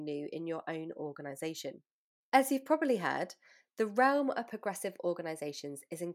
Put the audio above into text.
new in your own organisation. As you've probably heard, the realm of progressive organisations is